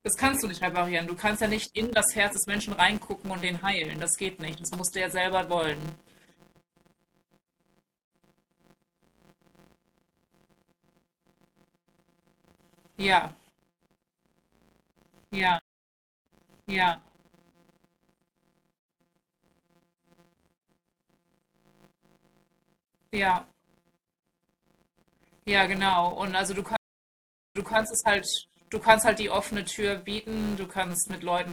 das kannst du nicht reparieren. Du kannst ja nicht in das Herz des Menschen reingucken und den heilen. Das geht nicht. Das musst du ja selber wollen. Ja, ja, ja, ja, genau. Und also du kannst es halt, du kannst halt die offene Tür bieten, du kannst mit Leuten